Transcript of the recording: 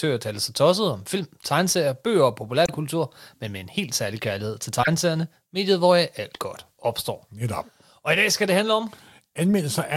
taler sig tosset om film, tegneserier, bøger og populærkultur, men med en helt særlig kærlighed til tegneserierne, mediet, hvor jeg alt godt opstår. Netop. Og i dag skal det handle om... Anmeldelser af